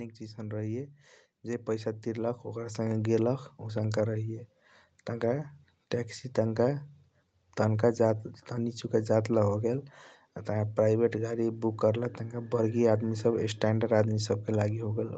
जैसन रहैया ज पैसा टियारलख ओकर संगे गेलख । आउसनका रहैया टंक टैक्सी टंक तनिचुक जात ला होगेल तनका प्राइवेट गाड़ी बुक कार्ल तनक बारी आदमी टंक स्टंडर आदमी सब के लागि होगेल